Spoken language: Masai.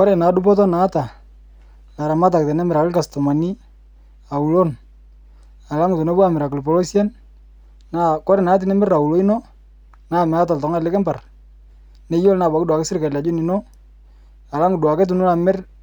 Kore naa dupoto naata laamatak tenemiraki lkastomani aulon alang' tenepo aamiraki lpolosen, naa koree naa tinimir aulo ino naa meatae lttung'ani likiparr neyolo abaki duaki serkali ajo nino alang' duake tinilo amir